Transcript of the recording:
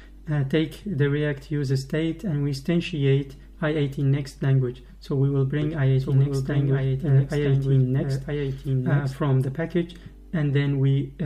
uh, take the React user state, and we instantiate i18next language. So we will bring i18next language, uh, n next uh, from the package, and then we